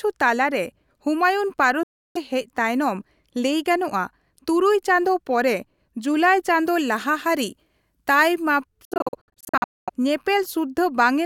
ᱛᱟᱞᱟᱨᱮ, ᱦᱩᱢᱟᱭᱩᱱ ᱯᱟᱨᱚᱥᱥᱚ ᱦᱮᱡ ᱛᱟᱭᱱᱚᱢ ᱞᱟᱹᱭᱜᱟᱱᱚᱜᱼᱟ ᱛᱩᱨᱩᱭ ᱪᱟᱸᱫᱳ ᱯᱚᱨᱮ ᱡᱩᱞᱟᱭ ᱪᱟᱸᱫᱳ ᱞᱟᱦᱟ ᱦᱟᱨᱤᱡ ᱛᱟᱭᱢᱟᱯᱥ ᱥᱟᱣ ᱧᱮᱯᱮᱞ ᱥᱩᱫᱽᱫᱷᱟᱹ ᱵᱟᱝ ᱮ